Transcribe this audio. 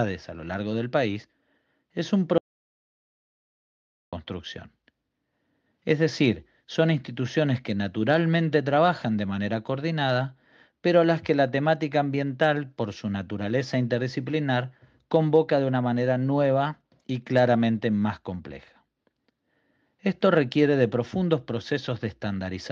a lo largo del país es un construcción. Es decir, son instituciones que naturalmente trabajan de manera coordinada, pero a las que la temática ambiental, por su naturaleza interdisciplinar, convoca de una manera nueva y claramente más compleja. Esto requiere de profundos procesos de estandarización